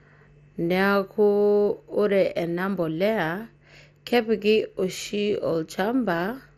,neeku ore ena mpolea kepiki oshi olchampa,